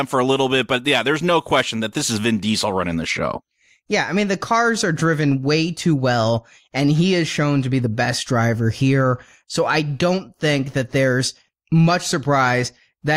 for a little bit. But yeah, there's no question that this is Vin Diesel running the show. Yeah, I mean the cars are driven way too well, and he is shown to be the best driver here. So I don't think that there's much surprise that